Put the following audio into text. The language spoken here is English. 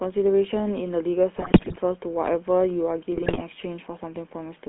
consideration in the legal sense refers to whatever you are giving in exchange for something promised